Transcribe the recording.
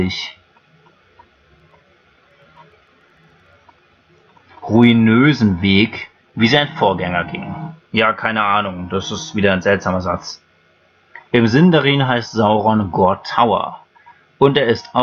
ich. Ruinösen Weg, wie sein Vorgänger ging. Ja, keine Ahnung, das ist wieder ein seltsamer Satz. Im Sindarin heißt Sauron Gor Tower und er ist